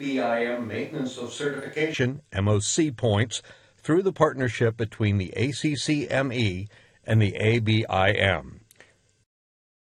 ABIM Maintenance of Certification MOC points through the partnership between the ACCME and the ABIM.